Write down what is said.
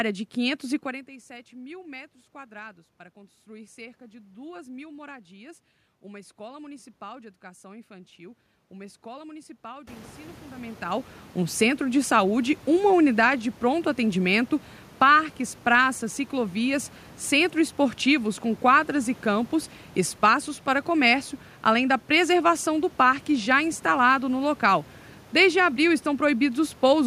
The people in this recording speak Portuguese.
de 547 mil metros quadrados para construir cerca de 2 mil moradias, uma escola municipal de educação infantil, uma escola municipal de ensino fundamental, um centro de saúde, uma unidade de pronto atendimento, parques, praças, ciclovias, centros esportivos com quadras e campos, espaços para comércio, além da preservação do parque já instalado no local. Desde abril estão proibidos os pousos